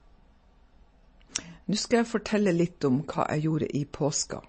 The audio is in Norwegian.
Nu skal jeg fortelle litt om hva jeg gjorde i påska.